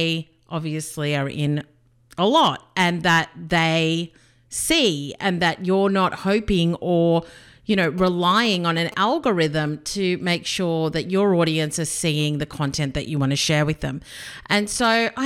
obviously are in a lot and that they see and that you're not hoping or you know relying on an algorithm to make sure that your audience is seeing the content that you want to share with them and so i